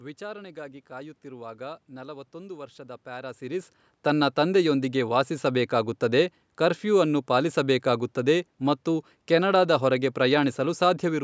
ವಿಚಾರಣೆಗಾಗಿ ಕಾಯುತ್ತಿರುವಾಗ, ನಲವತ್ತೊಂದು ವರ್ಷದ ಪ್ಯಾರಾಸಿರಿಸ್ ತನ್ನ ತಂದೆಯೊಂದಿಗೆ ವಾಸಿಸಬೇಕಾಗುತ್ತದೆ, ಕರ್ಫ್ಯೂ ಅನ್ನು ಪಾಲಿಸಬೇಕಾಗುತ್ತದೆ ಮತ್ತು ಕೆನಡಾದ ಹೊರಗೆ ಪ್ರಯಾಣಿಸಲು ಸಾಧ್ಯವಿರುವುದಿಲ್ಲ.